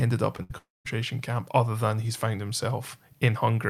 ended up in the concentration camp other than he's found himself in Hungary